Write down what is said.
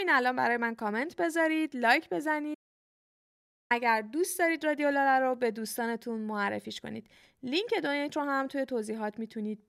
الان برای من کامنت بذارید، لایک بزنید اگر دوست دارید رادیو لاله رو به دوستانتون معرفیش کنید. لینک دونیت رو هم توی توضیحات میتونید